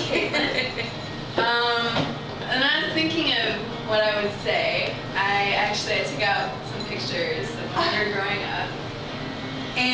um, and I'm thinking of what I would say. I actually I took out some pictures of when we growing up,